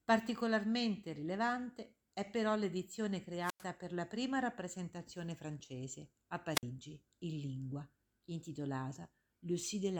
Particolarmente rilevante è però l'edizione creata per la prima rappresentazione francese, a Parigi, in lingua, intitolata Lucie de